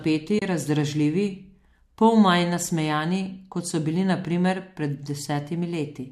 napeti, razdražljivi, pol manj nasmejani, kot so bili na primer pred desetimi leti.